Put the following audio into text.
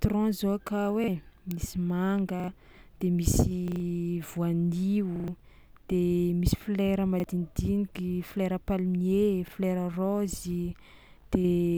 citron zao akao ai, misy manga de misy voanio de misy folera madinidiniky, folera palmier, folera raozy de